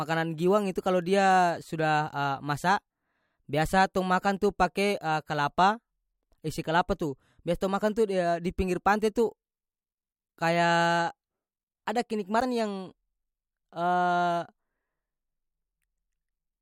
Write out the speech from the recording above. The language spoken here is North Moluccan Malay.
makanan giwang itu kalo dia sudah masa biasa tong makan tu pake kalapa isi kalapa tu biasa tong makan tu dia- di pinggir pante tu kaya ada kenikmatan yang